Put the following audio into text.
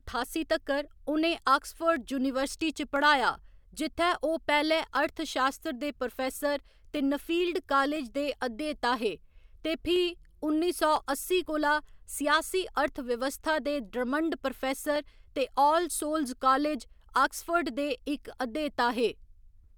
ठासी तक्कर, उ'नें आक्सफोर्ड यूनीवर्सिटी च पढ़ाया, जि'त्थै ओह्‌‌ पैह्‌लें अर्थशास्त्र दे प्रोफेसर ते नफील्ड कालेज दे अध्येता हे, ते फ्ही उन्नी सौ अस्सी कोला सियासी अर्थव्यवस्था दे ड्रमंड प्रोफेसर ते आल सोल्स कालेज, आक्सफोर्ड दे इक अध्येता हे।